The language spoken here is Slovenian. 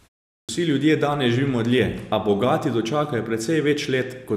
Vsi ljudje danes živijo dlje, a bogati dočakajo precej več let